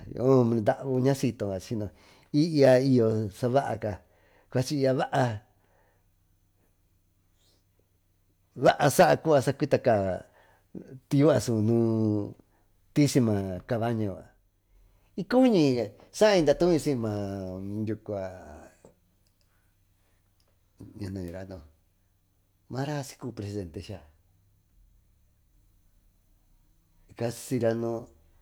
ombre dauu ñasito ca cachimai y ya y yo sabaaca cuachi y ya baa saacua saakutacaa tiyuva suu nuú tisi maa kabaña yucua ykuñi saay datuy symara sycubi presidente skaa